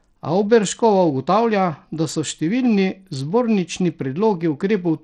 Avberškova ugotavlja, da so številni zbornični predlogi ukrepov